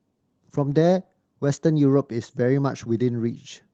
from there Western Europe is very much within reach